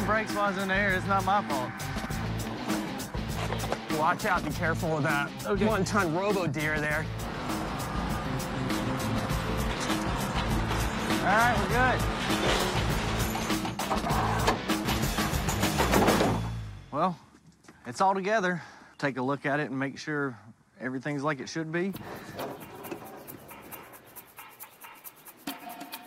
breaks while it's in the air, it's not my fault. Watch out, be careful with that okay. one-ton robo-deer there. All right, we're good. Well, it's all together. Take a look at it and make sure everything's like it should be.